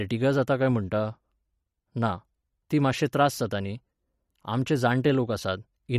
ऍरटिगा जाता काय म्हणटा? ना, ती मात्शे त्रास जाता न्ही. आमचे जाण्टे लोक आसात,